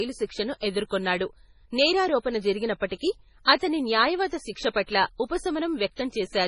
Jail శిక్షను ఎదుర్కొన్నాడు, నేరారోపణ జరిగినప్పటికీ, అతని న్యాయవాది శిక్ష పట్ల ఉపశమనం వ్యక్తం చేశారు.